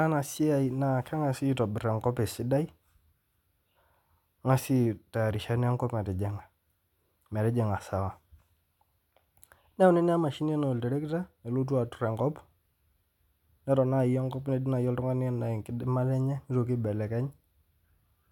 ena siaai naa kegasi aitobirr enkop esidai, ingas aitayarisha enkop natijinga metijinga sawa, neyauni naa mashinini anaa olterekita nelotu aturr enkop neton nai enkop enaa enkidimata enye, neitoki aibelekeny